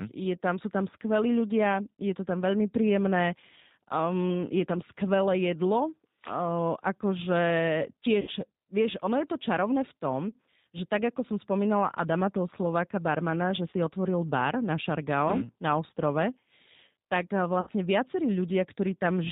Mm-hmm. Je tam, sú tam skvelí ľudia, je to tam veľmi príjemné, um, je tam skvelé jedlo, uh, akože tiež, vieš, ono je to čarovné v tom, že tak ako som spomínala Adama, toho Slováka barmana, že si otvoril bar na Šargao, mm. na ostrove, tak eh, vlastne viacerí ľudia, ktorí tam